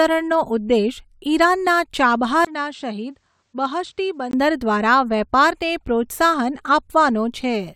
વિસ્તરણનો ઉદ્દેશ ઈરાનના ચાબહારના શહિદ બહષ્ટી બંદર દ્વારા વેપારને પ્રોત્સાહન આપવાનો છે.